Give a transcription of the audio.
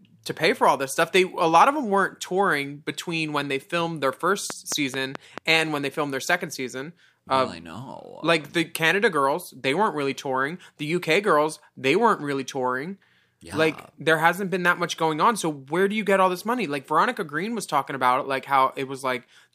to pay for all this stuff. They a lot of them weren't touring between when they filmed their first season and when they filmed their second season. Uh, well, I know. Like the Canada girls, they weren't really touring. The UK girls, they weren't really touring. Yeah. Like there hasn't been that much going on. So where do you get all this money? Like Veronica Green was talking about it, like how it was like